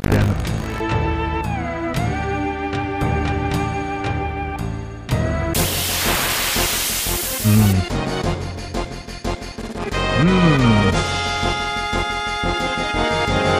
damn it. Hmm. Hmm.